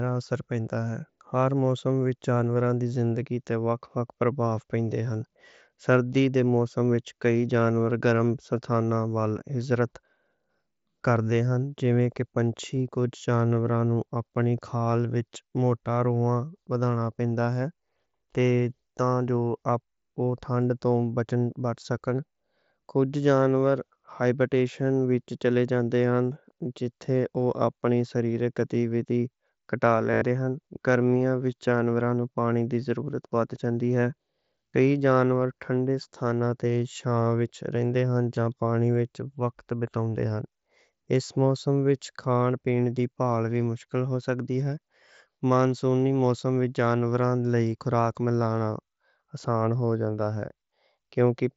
اثر پیندا ہے ہر موسم وچ۔ جانوراں دی زندگی تے وکھ وکھ پرواہ پیندے ہن۔ سردی دے موسم وچ کئی جانور گرم تھاں وال ہجرت کردے ہن۔ کچھ پنچھی تے جانوراں نوں اپنی کھال وچ موٹے وال بدھانے پیندے ہن۔ تاں جو اوہ بچ سکّن کچھ جانور۔ ہیبیٹیشن وچ چلے جان دے ہن جتھے اوہ اپنی سریر دی حفاظت کر سکّن۔ گرمیاں وچ جانوراں نوں پانی دی لوڑ بہت ہوندی ہے۔ کئی جانور ٹھنڈے تھاں تے چھاں وچ رہندے ہن یا پانی وچ وقت بتاندے ہن۔ اس موسم وچ کھان پین دی بھال وی مشکل ہو سکدی ہے۔ مانسونی موسم وچ جانوراں لئی خوراک ملنا آسان ہو جاندا ہے۔ کیونکہ